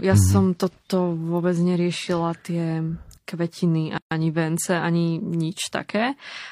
Ja mm-hmm. som toto vôbec neriešila, tie kvetiny, ani vence, ani nič také.